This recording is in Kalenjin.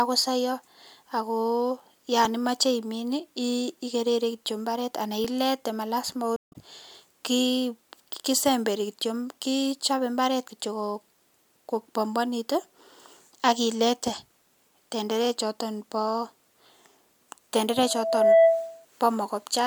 takosoyo ak ko yoon imoche imin ikerere kityo imbaret anan iletee malasima okot kisemberi kityo kichobe imbaret kityo ko bombonit ak ilete tendere choton bo mokobchat